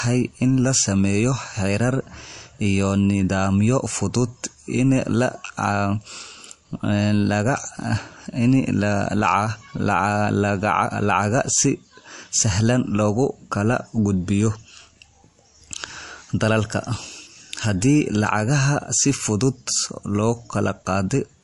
tahay in la sameeyo xeerar iyo nidaamyo fududeynaya in lacagaha si sahlan loogu kala gudbiyo dalalka. Haddii lacagaha si fudud loo kala qaadi